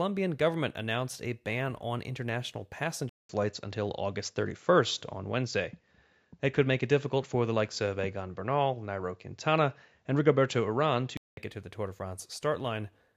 Colombian government announced a ban on international passenger flights until August 31st on Wednesday. It could make it difficult for the likes of Egan Bernal, Nairo Quintana, and Rigoberto Urán to make it to the Tour de France start line